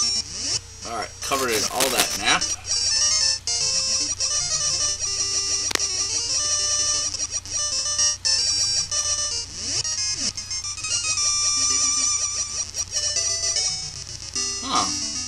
all that nap. Huh,